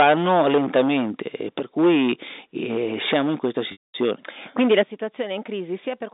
vanno lentamente, per cui eh, siamo in questa situazione. Quindi la situazione è in crisi sia per